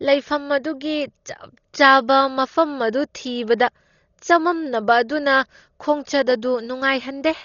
ꯂꯩꯐꯝ ꯑꯗꯨꯒꯤ ꯆꯞ ꯆꯥꯕ ꯃꯐꯝ ꯑꯗꯨ ꯊꯤꯕꯗ ꯆꯃꯝꯅꯕ ꯑꯗꯨꯅ ꯈꯣꯡꯆꯠ ꯑꯗꯨ ꯅꯨꯡꯉꯥꯏꯍꯟꯗꯦ